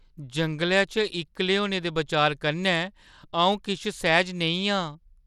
जंगलै इच्च इक्कले होने दे बचार कन्नै अ‘ऊ किश सैह्ज नेईं आ ।